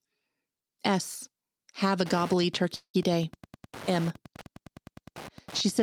S. Have a gobbly turkey day. M. She sipped the wine